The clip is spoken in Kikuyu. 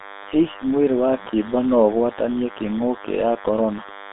Hihi mwirĩ wa kĩimba no-ũgwatanie kĩng'ũki ya Korona?